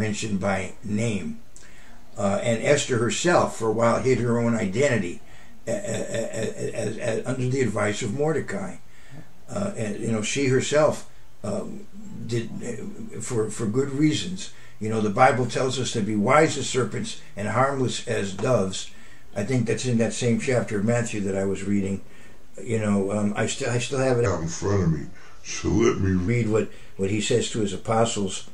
mentioned by name. Uh, and Esther herself, for a while, hid her own identity as, as, as, under the advice of Mordecai. Uh, and you know, she herself um, did uh, for for good reasons you know, the Bible tells us to be wise as serpents and harmless as doves. I think that's in that same chapter of Matthew that I was reading. You know, um, I still I still have it out in front of me. So let me read what what he says to his apostles